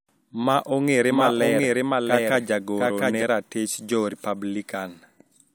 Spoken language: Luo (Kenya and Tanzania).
Ma ong`ere maler kaka jagore ne ratich jo Republican